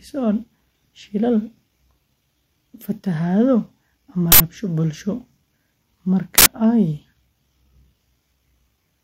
shilal, fatahaado, ama rabshado bulsho; marka ay